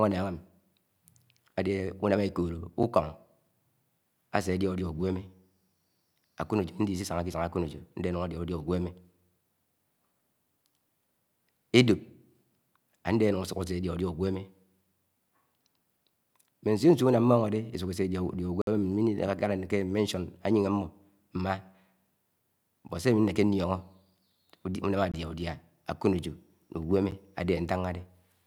ade unám ekọlọ. ukọm, ásédia údia ugwéme. Ókọn ejọ áde isisáháke isáng akọnejọ ade anụn ádia údia úgwéme Édọp adé ánún ásụk aśe ádiá údiá úgwéme mḿe ńsiọ ńsiọ únám mmọhọde esuke ése ediá udiá ugwéme ami nikọra ́ nkárá nnéké nsiák ayin ammo mma mḱpọ sé ami nneke nliono nte unám adia ́ udiá akọn ejo ne ugwémé ada ntánhade